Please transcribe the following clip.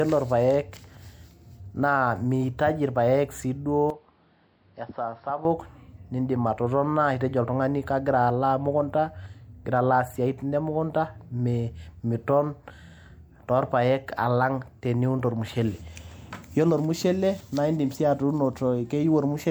ilpaek na mihitaji ilpaek sii duo esaa sapuk nidim atotona atejo oltung`ani kagira alo e mukunta, kalo aaas isiaitin e mukunta miton too ilpaek alang teniun olmushele. Yiolo olmushele naa idim sii atuuno , keyieu olmushele